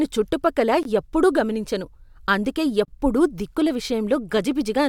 చుట్టుపక్కల ఎప్పుడూ గమనించను, అందుకే ఎప్పుడూ దిక్కుల విషయంలో గజిబిజిగా